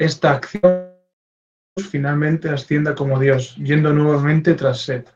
Esta acción finalmente ascienda como dios, yendo nuevamente tras Set.